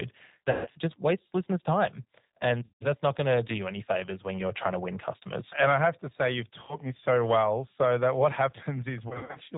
that just wastes listeners' time. And that's not going to do you any favors when you're trying to win customers. And I have to say, you've taught me so well. So that what happens is when I actually